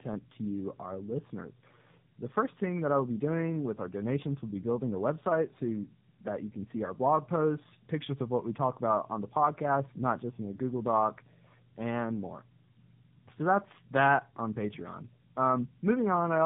to you, our listeners. The first thing that I will be doing with our donations will be building a website so that you can see our blog posts, pictures of what we talk about on the podcast, not just in a Google Doc, and more. So that's that on Patreon. Um, moving on, I